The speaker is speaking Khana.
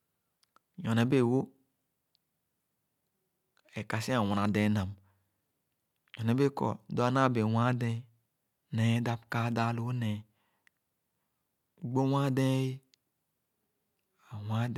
Nyone bẽẽ-wo, ẽẽ kasi awãnã dẽn nam, nyone bẽẽ kɔ, lo anãã bẽẽ wãn dẽn, nee dãp kãã dãã lõõ nẽẽ. Gbó wãn dẽn éé! Ã wãn